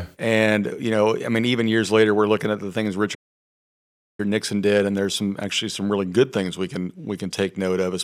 And you know, I mean, even years later, we're looking at the things Richard Nixon did, and there's some actually some really good things we can we can take note of,